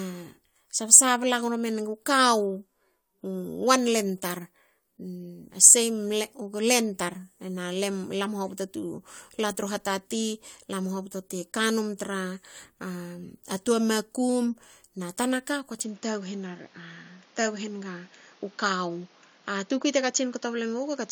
sab- sabla gno mengu kawu wan len tar seim length tar hena lam hobto tu lala tru hatati. lam hobto te kanum tra toa makum. na tanaka ko katsin taguhu enga kawu. a tukui te katsin kto ble nuguku